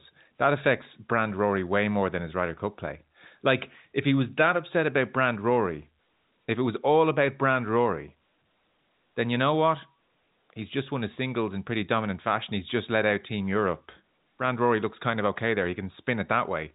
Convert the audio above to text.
That affects Brand Rory way more than his Ryder Cup play. Like, if he was that upset about Brand Rory, if it was all about Brand Rory, then you know what? He's just won his singles in pretty dominant fashion. He's just led out Team Europe Rand Rory looks kind of okay there. He can spin it that way.